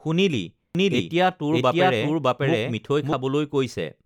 শুনিলি এতিয়া তোৰ বাপেৰে মোক মিঠৈ খাবলৈ কৈছে